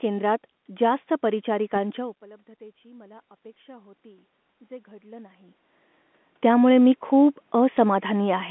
केंद्रात जास्त परिचारिकांच्या उपलब्धतेची मला अपेक्षा होती जे घडलं नाही, त्यामुळे मी खूप असमाधानी आहे."